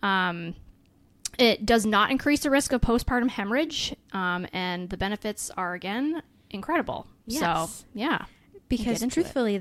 Um, it does not increase the risk of postpartum hemorrhage, um, and the benefits are again incredible. Yes. So, yeah. Because truthfully, it.